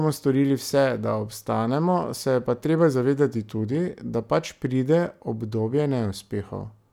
bomo storili vse, da obstanemo, se je pa treba zavedati tudi, da pač pride obdobje neuspehov.